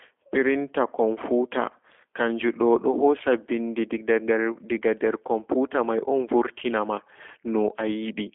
Printer komputer kanjudo dohosa ɓindi daga nder komputer mai on vurtinana no'a a yiɗi.